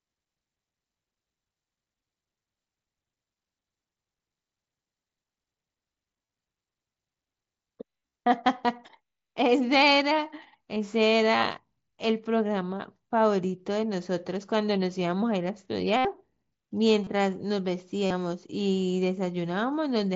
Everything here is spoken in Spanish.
Ese era, ese era el programa favorito de nosotros cuando nos íbamos a ir a estudiar. Mientras nos vestíamos y desayunábamos, nos